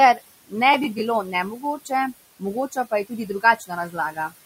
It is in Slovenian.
ne bi bilo nemogoče, mogoča pa je tudi drugačna razlaga.